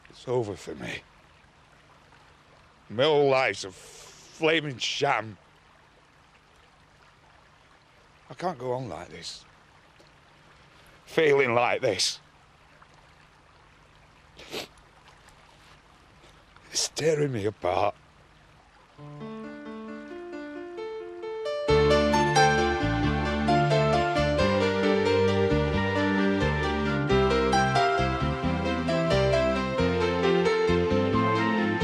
It's over for me. My whole life's a flaming sham. I can't go on like this. Feeling like this. It's tearing me apart.